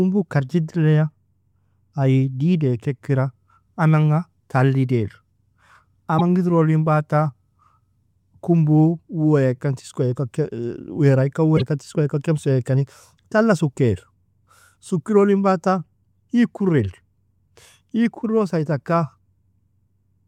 kumbu karjidilea, ay didi eak ekira, amanga tala idir. Amanga idrolin bata, kumbu uwe ikan, tiskwe ikan, wera ikan uwo ikan, tiskwe ikan, kemso ikan tala sukairu. Sukirolin bata, igk uril. Igk urosa ay taka